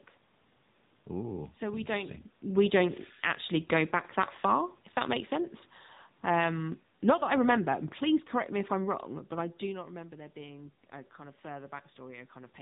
Ooh, so we don't we don't actually go back that far, if that makes sense. Um, not that I remember, and please correct me if I'm wrong, but I do not remember there being a kind of further backstory or kind of